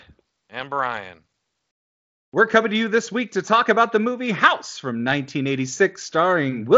and Brian. We're coming to you this week to talk about the movie House from 1986, starring